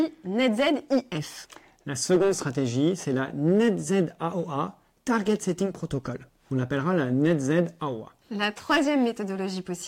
NetZIF. La seconde stratégie, c'est la NetZAOA, Target Setting Protocol. On l'appellera la NetZAOA. La troisième méthodologie possible,